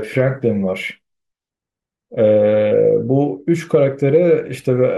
Franklin var. Ee, bu üç karaktere işte